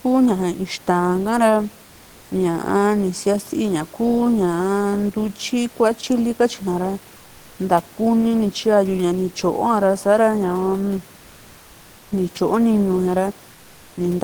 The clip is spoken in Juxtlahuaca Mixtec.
ku ña ixta´n kara ña ni siasi ña ku ña ndutyi kuatyili katina ra nta kuni ni tyaayu ña ni tyoa sa´ra sa ñaa nityo niñiña ra ni